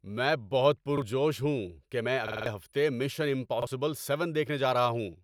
میں بہت پرجوش ہوں کہ میں اگلے ہفتے مشن امپاسبل سیون دیکھنے جا رہا ہوں۔